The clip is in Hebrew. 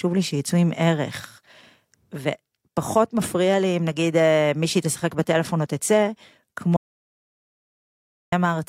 לי שיצאו עם ערך. ופחות מפריע לי אם נגיד אה, מישהי תשחק בטלפון או תצא, כמו אה,